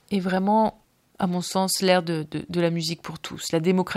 est vraiment à mon sens, l'ère de, la musique pour tous, la